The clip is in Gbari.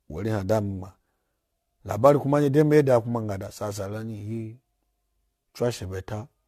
wori hna da mi gbma labari kuma nɗye de mi wye da kuma nga da sasale nyi, swashe beta